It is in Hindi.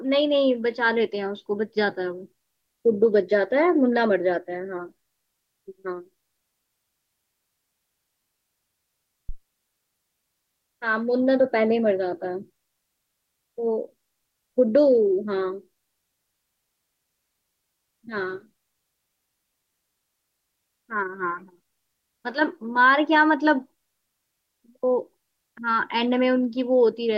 नहीं नहीं बचा लेते हैं उसको बच जाता है वो गुड्डू बच जाता है मुन्ना मर जाता है हाँ हाँ हाँ मुन्ना तो पहले ही मर जाता है तो गुड्डू हाँ हाँ हाँ हाँ हाँ। मतलब मार क्या मतलब वो हाँ एंड में उनकी वो होती